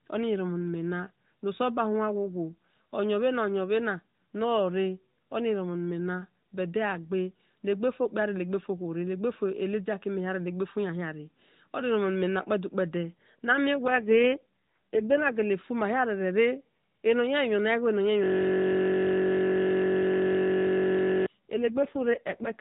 oni eremhon ni mhe na nosolobua huwowo oyon bhena oyon bhe na negba fue nediakimhen hia oni eronmhan ni mhena ukedu kpede na mienia gha enegbe fure ekpe